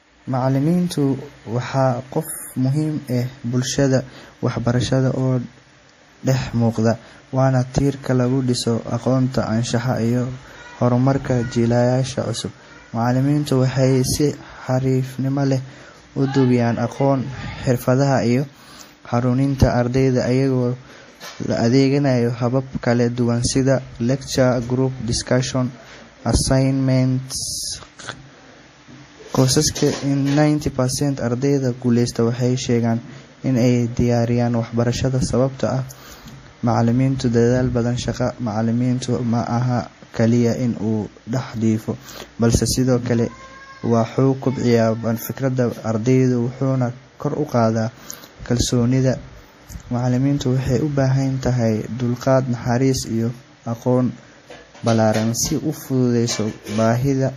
Macallinku waa qofka ugu muhiimsan ee bulshada waxbarashada ka dhex muuqda, waana tiirka lagu dhiso aqoonta, anshaxa, iyo horumarka jiilasha cusub. Macallimiintu waxay si xirfad leh u gudbiyaan aqoonta, xirfadaha, iyo hanuuninta ardayda iyaga oo adeegsanaya habab kala duwan sida lectures, group discussions, iyo assignments. Qiyaastii ninety percent ardayda guuleysta waxay sheegaan in ay ku dhiirradeen waxbarashada sababtuna tahay macallimiin dadaal badan. Shaqada macallinka ma aha oo kaliya in uu wax dhigo, balse sidoo kale wuxuu kobciyaa hannaanka fikirka ardayda, wuxuuna kor u qaadaa kalsoonidooda. Macallinku wuxuu u baahan yahay dulqaad, naxariis, iyo aqoon ballaaran si uu u fahmo baahiyaha